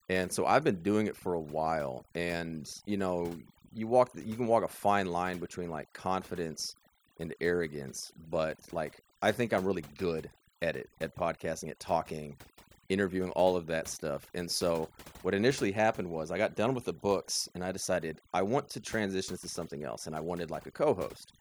And so I've been doing it for a while. And you know, you walk you can walk a fine line between like confidence and arrogance, but like I think I'm really good at it, at podcasting, at talking, interviewing all of that stuff. And so what initially happened was I got done with the books and I decided I want to transition to something else and I wanted like a co-host.